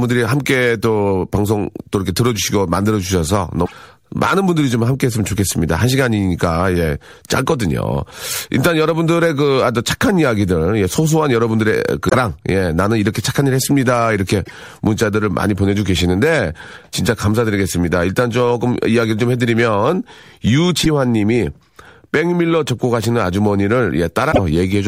분들이 함께 또 방송 또 이렇게 들어주시고 만들어주셔서 너무 많은 분들이 좀 함께 했으면 좋겠습니다. 한 시간이니까, 예, 짧거든요. 일단 여러분들의 그, 아주 착한 이야기들, 예, 소소한 여러분들의 그 자랑, 예, 나는 이렇게 착한 일 했습니다. 이렇게 문자들을 많이 보내주고 계시는데, 진짜 감사드리겠습니다. 일단 조금 이야기를 좀 해드리면, 유지환 님이, 백밀러 접고 가시는 아주머니를 예, 따라가서 얘기해